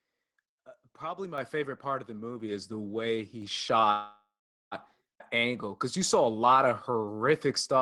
uh, probably my favorite part of the movie is the way he shot angle because you saw a lot of horrific stuff